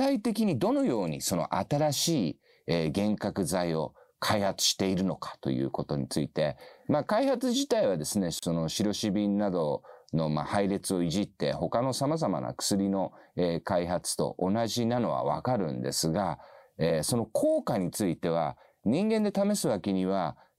体的にどのようにその新しい、えー、幻覚剤を開発しているのかということについて、まあ、開発自体はですね、その白紙瓶などの、配列をいじって他の様々な薬の、開発と同じなのはわかるんですが、その効果については人間で試すわけには、